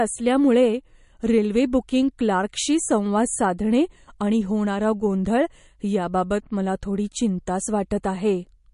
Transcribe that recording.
असल्यामुळे, railway booking क्लार्कशी संवाद साधणे आणि होणारा गोंधळ याबाबत मला थोडी चिंताच वाटत आहे.